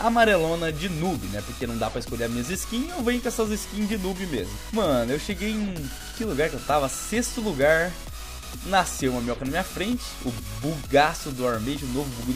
amarelona de noob, né? Porque não dá pra escolher as minhas skins, eu venho com essas skins de noob mesmo. Mano, eu cheguei em... que lugar que eu tava? Sexto lugar. Nasceu uma minhoca na minha frente, o bugaço do Armage, o novo bug